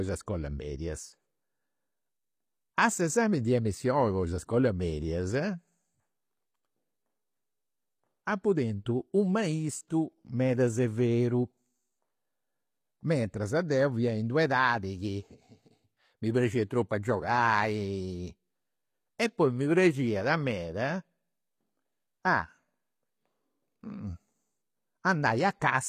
is iscolas medias. A s'esami de amissioni po s'iscolas medias apu tentu u' maistu meda severu, mentras deu fiu in d'una edadi chi mi praxiat tropu a giogai e poi mi praxiat meda a andai a cassa